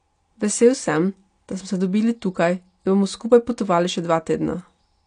Vesel sem, da smo se dobili tukaj in da bomo skupaj potovali še dva tedna.